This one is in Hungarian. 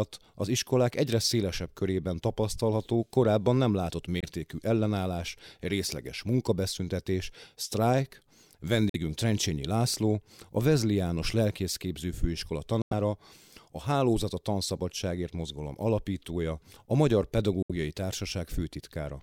az iskolák egyre szélesebb körében tapasztalható, korábban nem látott mértékű ellenállás, részleges munkabeszüntetés, sztrájk, Vendégünk Trencsényi László, a Vezli János Lelkészképző Főiskola tanára, a Hálózat a Tanszabadságért Mozgalom alapítója, a Magyar Pedagógiai Társaság főtitkára.